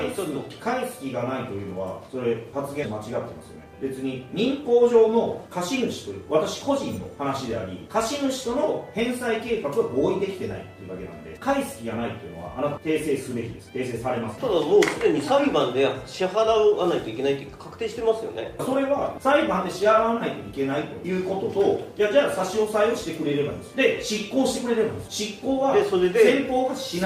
す返す気がないというのはそれ発言て間違ってますよね別に民法上の貸主という私個人の話であり貸主との返済計画は合意できてないというだけなんで返す気がないというのはあなた訂正すべきです訂正されますただもうすでに裁判で支払わないといけないって確定してますよねそれは裁判で支払わないといけないということといやじゃあ差し押さえをしてくれればいいんですで執行してくれればいいんです執行は先方がしな